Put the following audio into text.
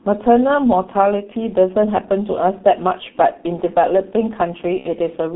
maternal mortality doesn't happen to us that much but in developing countries it is a